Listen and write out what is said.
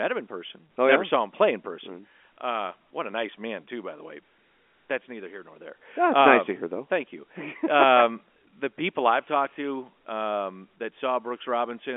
met him in person. Oh, Never saw him play in person. Mm-hmm. Uh, what a nice man, too, by the way. That's neither here nor there. That's yeah, um, nice to hear, though. Thank you. um, the people I've talked to um, that saw Brooks Robinson,